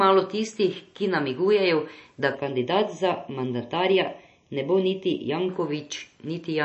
malo tistih, ki namigujejo, da kandidat za mandatarja ne bo niti Jankovič niti